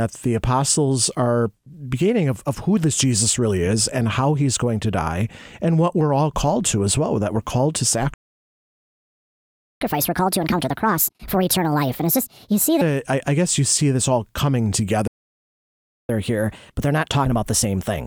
that the apostles are beginning of, of who this Jesus really is and how he's going to die and what we're all called to as well, that we're called to sacrifice, we're called to encounter the cross for eternal life. And it's just, you see the, I, I guess you see this all coming together here, but they're not talking about the same thing.